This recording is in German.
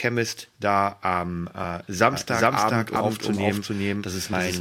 Chemist da am äh, Samstagabend, um aufzunehmen. Das ist mein